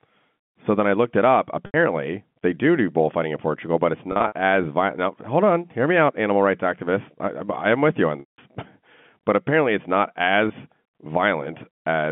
So then I looked it up. Apparently, they do do bullfighting in Portugal, but it's not as violent. Now, hold on, hear me out, animal rights activists. I, I, I am with you on this, but apparently, it's not as violent